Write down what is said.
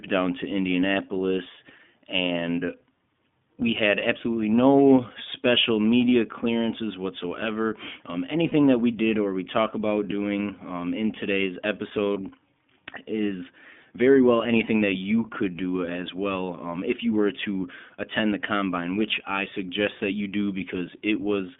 down to Indianapolis and we had absolutely no special media clearances whatsoever. Um, anything that we did or we talk about doing um, in today's episode is very well anything that you could do as well um, if you were to attend the combine, which I suggest that you do because it was